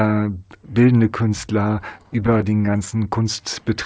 äh, bildende Künstler, über den ganzen Kunstbetrieb,